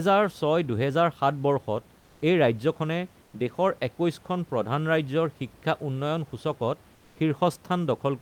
২০০৬-২০০৭ বৰ্ষত এই ৰাজ্যখনে দেশৰ ২১খন প্ৰধান ৰাজ্যৰ শিক্ষা উন্নয়ন সূচকত শীৰ্ষস্থান দখল